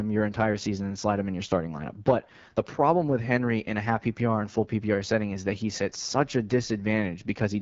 him your entire season and slide him in your starting lineup. But the problem with Henry in a half PPR and full PPR setting is that he's at such a disadvantage because he